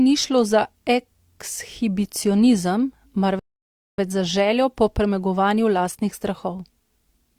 ni šlo za ekshibicionizem, marveč za željo po premagovanju lastnih strahov.